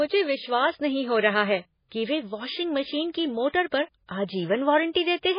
मुझे विश्वास नहीं हो रहा है कि वे वाशिंग मशीन की मोटर पर आजीवन वारंटी देते